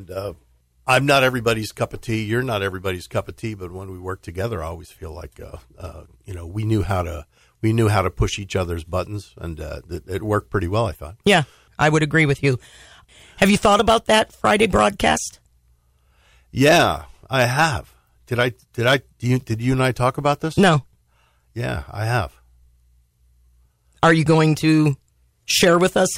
and uh, I'm not everybody's cup of tea. You're not everybody's cup of tea. But when we work together, I always feel like uh, uh, you know we knew how to we knew how to push each other's buttons, and uh, it, it worked pretty well, I thought. Yeah, I would agree with you. Have you thought about that Friday broadcast? Yeah, I have. Did I? Did I? You, did you and I talk about this? No. Yeah, I have. Are you going to share with us?